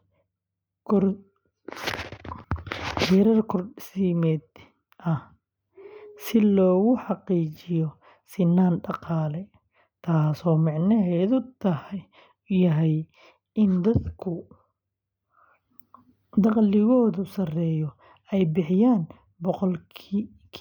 korodhsiimeed ah si loogu xaqiijiyo sinaan dhaqaale, taasoo micnaheedu yahay in dadka dakhligoodu sareeyo ay bixiyaan boqolkiiba